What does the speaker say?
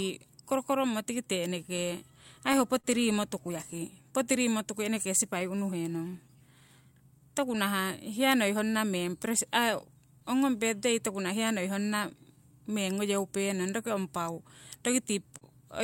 tii korokorommo tikite eneke ai ho poti rimo tuku yaki, poti rimo tuku eneke sipai unuhenong. Toku nahah hiya honna meng pres, aii ong ngong birthday toku nah hiya noi honna meng ngoyeupenong roki ong pau, roki tii